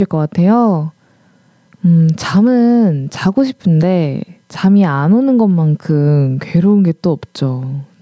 것 같아요. 음, 잠은 자고 싶은데 잠이 안 오는 것만큼 괴로운 게 또 없죠.